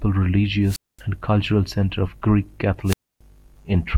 religious and cultural center of Greek Catholics in